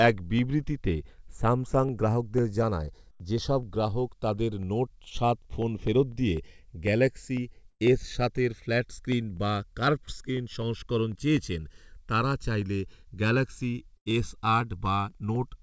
এক বিবৃতিতে স্যামসাং গ্রাহকদের জানায়, যেসব গ্রাহক তাঁদের নোট সাত ফোন ফেরত দিয়ে গ্যালাক্সি এস সাত এর ফ্ল্যাট স্ক্রিন বা কার্ভড স্ক্রিন সংস্করণ চেয়েছেন, তাঁরা চাইলে গ্যালক্সি এস আট বা নোট আট